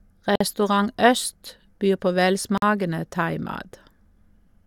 Restaurant Øst byr på velsmakende thaimat.